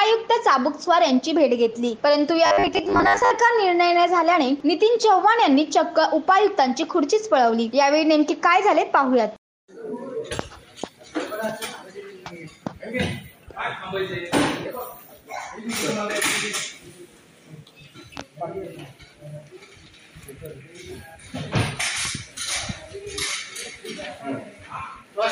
उपायुक्त चाबुकस्वार यांची भेट घेतली परंतु या भेटीत मनासारखा निर्णय न झाल्याने नितीन चव्हाण यांनी चक्क उपायुक्तांची खुर्चीच पळवली यावेळी नेमके काय झाले पाहूयात